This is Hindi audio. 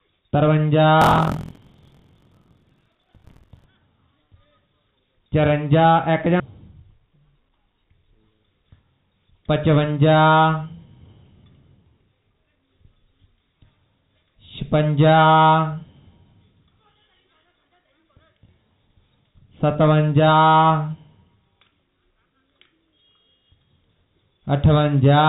तरवंजा चरंजा एक जना पचवंजा छपंजा सतवंजा अठवंजा